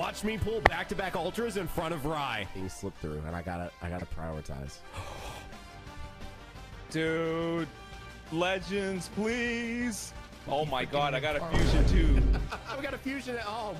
Watch me pull back-to-back -back ultras in front of Rye. He slipped through, and I gotta, I gotta prioritize. Dude, legends, please. Oh my god, I got a fusion too. we got a fusion at home.